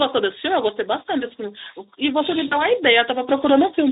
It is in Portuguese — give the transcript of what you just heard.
gostou desse filme? Eu gostei bastante desse filme. E você me uma ideia, eu tava procurando um filme para